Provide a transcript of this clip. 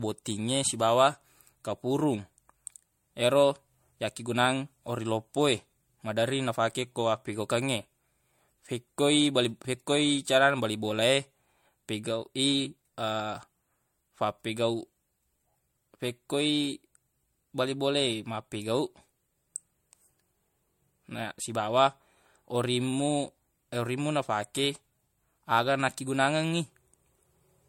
bottingnge sibawa kafurung yero yakkigunang oring loppo e maderri nafake ko appigaukengnge fikko i bali- fikko i carana bali bola e pigauq i fappigauq fekkoi bali bola e mappigauq na- sibawa orimmu- orimmu nafake aga nakkigunangngengngi.